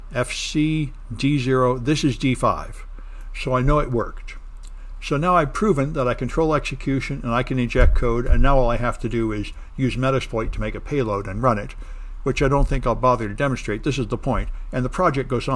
FC D0, this is D5 so I know it worked. So now I've proven that I control execution and I can inject code, and now all I have to do is use Metasploit to make a payload and run it, which I don't think I'll bother to demonstrate. This is the point, and the project goes